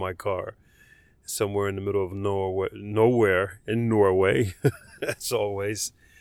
my car somewhere in the middle of Norway, nowhere in Norway, as always.